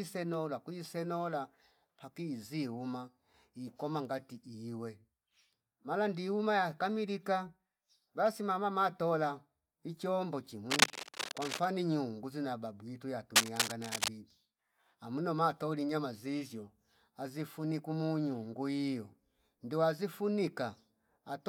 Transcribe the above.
senola kwi senola pakizi uma iko mangati iwe mala ndiu maya kamilika basi mama matola ichombo chimwi kwa mfanyi nyinguzi na babu itu yatumiyanga na bibi amna matoli nyama zizyo azi funiku munyungwi ndiwa zifunika atola